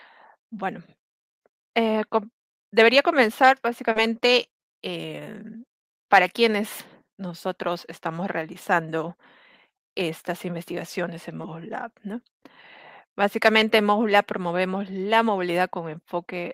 Bueno, eh, debería comenzar básicamente eh, para quienes nosotros estamos realizando estas investigaciones en Mobile Básicamente en promovemos la movilidad con enfoque